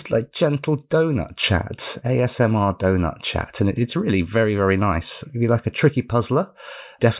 like gentle donut chat, ASMR donut chat, and it's really very very nice. If you like a tricky puzzler, definitely